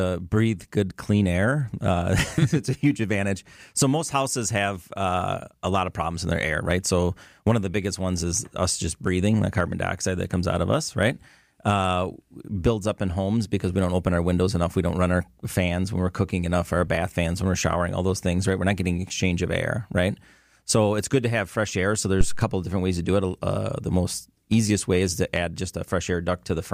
to breathe good, clean air, uh, it's a huge advantage. So, most houses have uh, a lot of problems in their air, right? So, one of the biggest ones is us just breathing the carbon dioxide that comes out of us, right? Uh, builds up in homes because we don't open our windows enough. We don't run our fans when we're cooking enough, our bath fans when we're showering, all those things, right? We're not getting exchange of air, right? So, it's good to have fresh air. So, there's a couple of different ways to do it. Uh, the most easiest way is to add just a fresh air duct to the